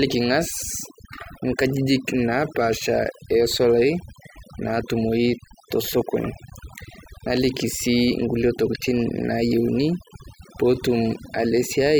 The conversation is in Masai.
Kaliki aang`as nkajijik naapaasha oo solai naatumoi to sokoni. Naliki sii nkulie tokitin naayieuni pee etum alo esiai